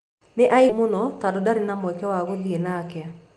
Nĩ aaiguire mũno tondũ ndarĩ na mweke wa gũthiĩ nake.